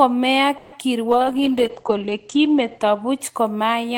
Kongomea kirwakindet kole kimetoo buuch komayan